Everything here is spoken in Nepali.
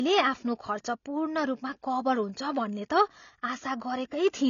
मैले आफ्नो खर्च पूर्ण रूपमा कभर हुन्छ भन्ने त आशा गरेकै थिइनँ।